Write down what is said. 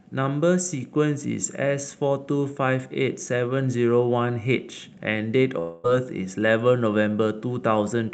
number sequence is S four two five eight seven zero one H and date birth is eleven November two thousand